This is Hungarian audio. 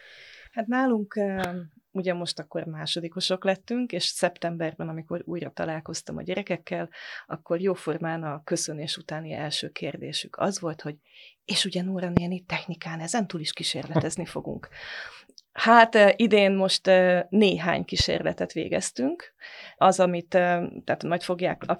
Hát nálunk ugye most akkor másodikosok lettünk, és szeptemberben, amikor újra találkoztam a gyerekekkel, akkor jóformán a köszönés utáni első kérdésük az volt, hogy és ugye Nóra néni technikán ezen túl is kísérletezni fogunk. Hát idén most néhány kísérletet végeztünk. Az, amit, tehát majd fogják, akik